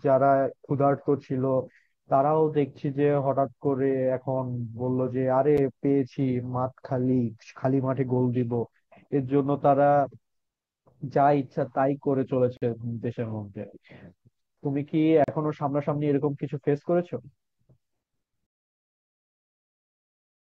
যারা ক্ষুধার্ত ছিল তারাও দেখছি যে হঠাৎ করে এখন বলল যে আরে পেয়েছি মাঠ খালি খালি মাঠে গোল দিব এর জন্য তারা যা ইচ্ছা তাই করে চলেছে দেশের মধ্যে তুমি কি এখনো সামনাসামনি এরকম কিছু ফেস করেছো